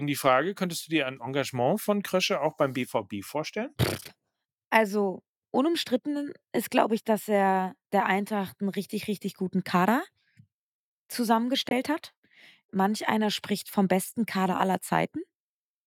die Frage, könntest du dir ein Engagement von Krösche auch beim BVB vorstellen? Also unumstritten ist, glaube ich, dass er der Eintracht einen richtig, richtig guten Kader zusammengestellt hat. Manch einer spricht vom besten Kader aller Zeiten.